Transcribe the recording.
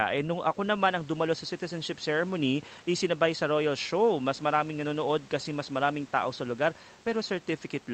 Nung ako naman ang dumalo sa citizenship ceremony, isinabay sa royal show. Mas maraming nanonood kasi mas maraming tao sa lugar, pero certificate